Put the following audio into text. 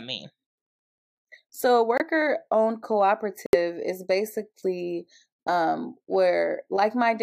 mean? So, a worker owned cooperative is basically um, where like-minded